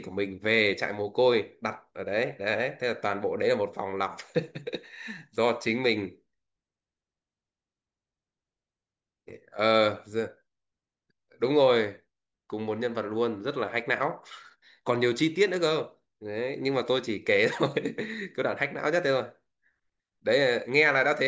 của mình về trại mồ côi đặt ở đấy đấy thế là toàn bộ đấy là một phòng lọc do chính mình ờ giờ- đúng rồi cùng một nhân vật luôn rất là hack não còn nhiều chi tiết nữa cơ đấy nhưng mà tôi chỉ kể thôi cái đoạn hack não nhất thế thôi đấy nghe là đã thấy